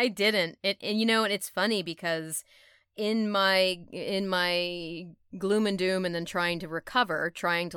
didn't. It, and you know, and it's funny because in my in my gloom and doom and then trying to recover trying to